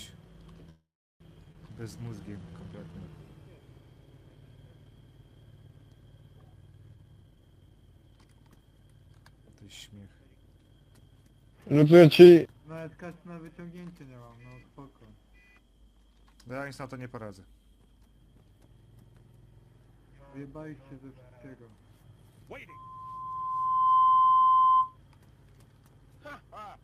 bezmózgiem kompletnie. Ty śmiech. No to ja ci... Nawet kasy na wyciągnięcie nie mam, no spoko. No ja nic na to nie poradzę. Wyjebaliście ze wszystkiego. Waiting.